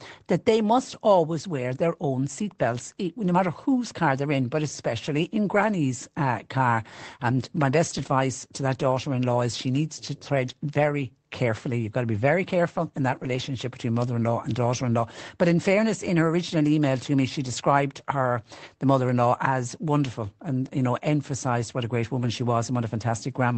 that they must always wear their own seatbelts, no matter whose car they're in, but especially in Granny's uh, car. And my best advice to that daughter in law is she needs to tread very carefully. You've got to be very careful in that relationship between mother in law and daughter in law. But in fairness, in her original email to me, she described her, the mother in law, as wonderful and, you know, emphasised what a great woman she was and what a fantastic grandmother